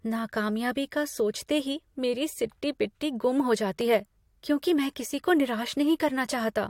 नाकामयाबी का सोचते ही मेरी सिट्टी पिट्टी गुम हो जाती है क्योंकि मैं किसी को निराश नहीं करना चाहता।